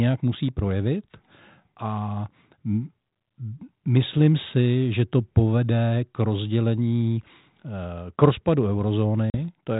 nějak musí projevit a Myslím si, že to povede k rozdělení, eh, k rozpadu eurozóny, to je